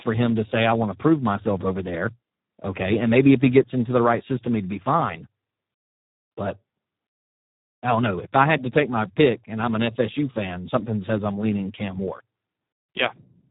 for him to say, I want to prove myself over there. Okay. And maybe if he gets into the right system, he'd be fine. But I oh, don't know. If I had to take my pick and I'm an FSU fan, something says I'm leaning Cam Ward. Yeah.